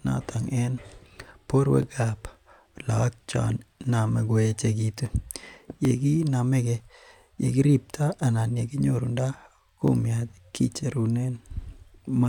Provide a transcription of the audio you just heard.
noton en borweab lagok chon iname koechegitu. yekiname , yekiripta anan yekinyorunda kumiat ih kicherunen